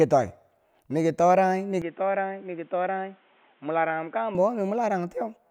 toi miki to ranghi miki toranghi miki toranghi mularanghum kanghembo min mularang tiyeu